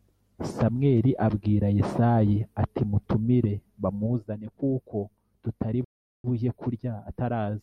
Samweli abwira Yesayi ati “Mutumire bamuzane, kuko tutari bujye kurya ataraza.”